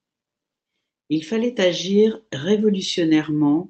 Il fallait agir révolutionnairement,